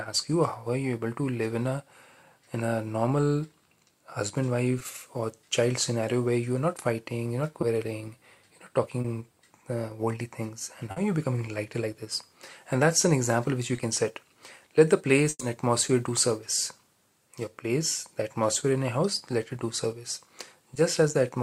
ask you how are you able to live in a in a normal husband wife or child scenario where you're not fighting you're not quarreling you're not talking uh, worldly things and how you're becoming lighter like this and that's an example which you can set let the place and atmosphere do service your place the atmosphere in a house let it do service just as the